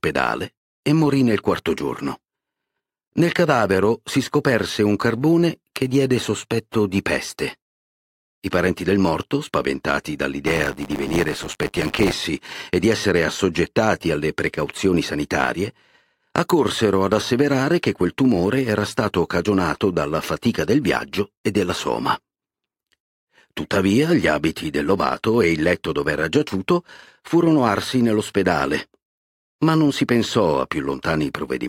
all'ospedale e morì nel quarto giorno. Nel cadavero si scoperse un carbone che diede sospetto di peste. I parenti del morto, spaventati dall'idea di divenire sospetti anch'essi e di essere assoggettati alle precauzioni sanitarie, accorsero ad asseverare che quel tumore era stato cagionato dalla fatica del viaggio e della soma. Tuttavia gli abiti dell'obato e il letto dove era giaciuto furono arsi nell'ospedale, ma non si pensò a più lontani